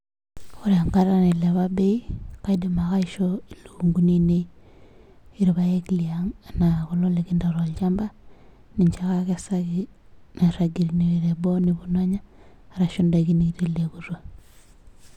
Ore enkata nailepa bei kaidim ake aishoo ilukunkuni ainei ilpaek tiang' kulo likituuno ninche ake akesaki nepuonu anya arashu indaikin nikitelekutua.